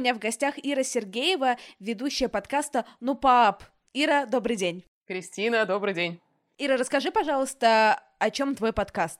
меня в гостях Ира Сергеева, ведущая подкаста «Ну пап». Ира, добрый день. Кристина, добрый день. Ира, расскажи, пожалуйста, о чем твой подкаст?